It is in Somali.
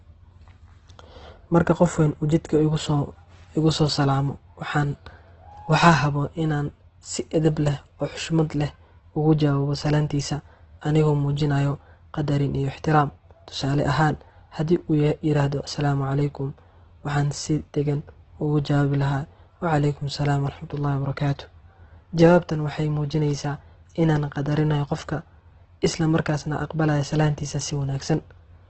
Marka qof weyn ujeedka ugu soo kugu salaamo waxaan waxaa habo inaan si edeb leh oo xushmad leh uga jawaabo salaantiisa anigoo muujinaya qadarin iyo ixtiraam tusaale ahaan haddii yiraahdo asalaamu caleykum waxaan si degan ugu jawaabi lahaa wacalaykum assalaam waraxmatullaahi wabarakaatu jawaabtan waxay muujineysaa inaan qadarinaya qofka isla markas neh aqbalaya Salaantiisa si wanaagsan